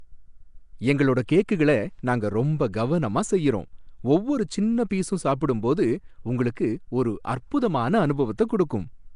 எங்களோட கேக்குகளை நாங்க ரொம்ப கவனமா செய்யுறோம், ஒவ்வொரு சின்ன பீசும் சாப்பிடும்போது உங்களுக்கு ஒரு அற்புதமான அனுபவத்தைக் குடுக்கும்.